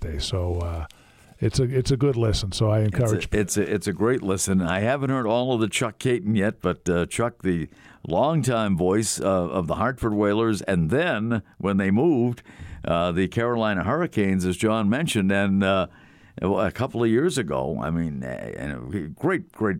So it's a it's a good listen. So I encourage. It's a, it's a, it's a great listen. I haven't heard all of the Chuck Kaiton yet, but uh, Chuck, the longtime voice of the Hartford Whalers, and then when they moved, uh, the Carolina Hurricanes, as John mentioned, and. Uh, a couple of years ago, I mean, eh, and a great, great